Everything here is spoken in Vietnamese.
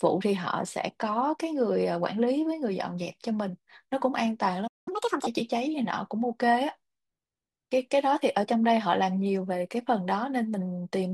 vụ thì họ sẽ có cái người ờ, quản lý với người dọn dẹp cho mình nó cũng an toàn lắm mấy cái phòng cháy chữa cháy này nọ cũng ok á cái cái đó thì ở trong đây họ làm nhiều về cái phần đó nên mình tìm